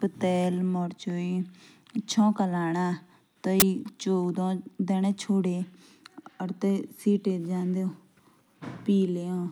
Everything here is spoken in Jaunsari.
जाओ ते